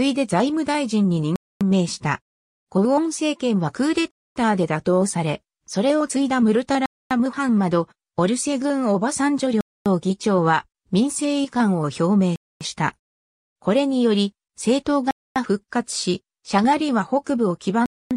いで財務大臣に任命した。コウオン政権はクーデターで打倒され、それを継いだムルタラ・ムハンマド、オルセ軍オバサンジョ領議長は民政移管を表明した。これにより、政党が復活し、シャガリは北部を基盤